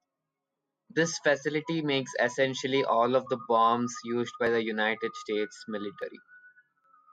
This facility makes essentially all of the bombs used by the United States military.